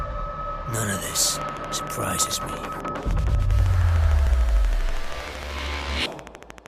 None of this surprises me.